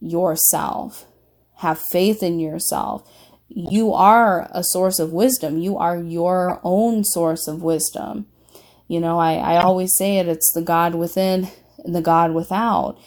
yourself. Have faith in yourself you are a source of wisdom. You are your own source of wisdom. You know, I, I always say it it's the God within and the God without.